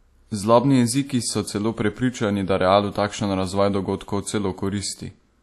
Zlobni jeziki so celo prepričani, da Realu takšen razvoj dogodkov celo koristi.